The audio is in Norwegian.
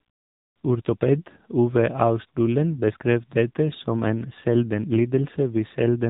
Ortoped Ove Austgulen beskrev dette som en "sjelden lidelse vi sjelden